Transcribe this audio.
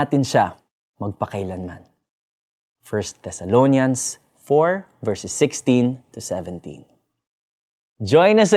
natin siya magpakailanman. 1 Thessalonians 4 verses 16 to 17. Join us